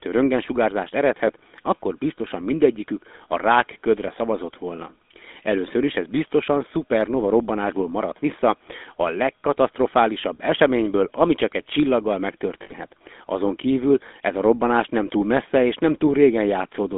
röntgensugárzást eredhet, akkor biztosan mindegyikük a rák ködre szavazott volna. Először is ez biztosan szupernova robbanásból maradt vissza, a legkatasztrofálisabb eseményből, ami csak egy csillaggal megtörténhet. Azon kívül ez a robbanás nem túl messze és nem túl régen játszódott